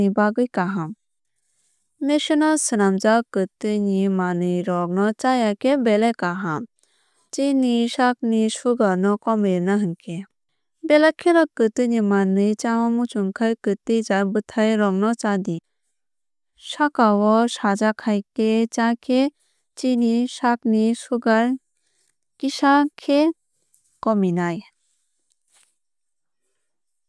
bagwui kaham. Machine o slamjak kwtui ni manwui rokno chayakhe belai kaham chini sakni sugar no komiruna hinkhe. Belai khe no kwtwui ni manwui chana muchungkhai kwtwui jaat bwthai rokno chadi. Sakao sajak hai khe chakhe chini sagni sugar kisa khe kominai.